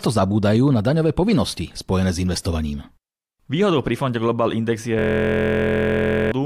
zabúdajú na daňové povinnosti spojené s investovaním. Výhodou pri fonde Global Index je, fondu